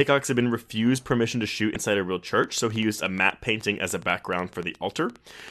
Hickox had been refused permission to shoot inside a real church, so he used a matte painting as a background for the altar.